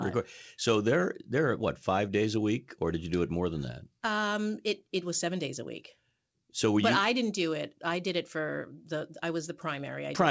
live. record. So they're they're what five days a week, or did you do it more than that? Um, it it was seven days a week. So but you... I didn't do it. I did it for the. I was the primary. I